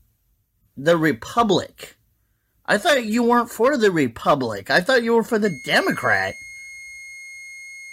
the Republic. I thought you weren't for the Republic. I thought you were for the Democrat.